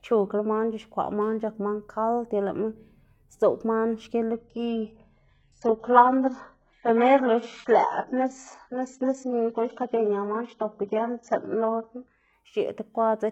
xchugla man c̲h̲ixkwaꞌ man c̲h̲ak man kald y lëꞌma sdzoꞌb man xki lo gi tsu kwlandr, primer lox xlëꞌb nis nis nis guꞌn xka c̲h̲ey ña man, xdop ic̲h̲ë mtsiꞌn lo knu xc̲h̲eꞌ tikwa